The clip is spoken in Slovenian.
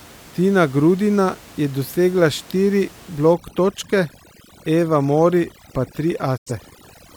Tina Grudina je dosegla štiri blok točke, Eva Mori pa tri ase.